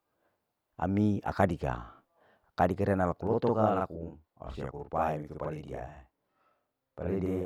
ami akadika, kadi kireana laku loto ka laku mansia kurpae laku paledia, lapedi